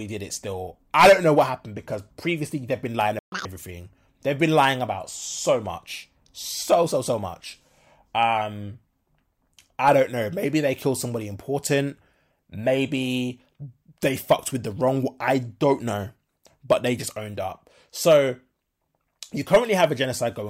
did it still. I don't know what happened because previously they've been lying about everything. They've been lying about so much. So, so, so much. Um, I don't know. Maybe they killed somebody important. Maybe they fucked with the wrong. I don't know. But they just owned up. So you currently have a genocide going